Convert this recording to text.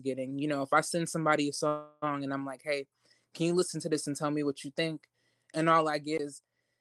getting. You know, if I send somebody a song and I'm like, "Hey, can you listen to this and tell me what you think?" and all I get is,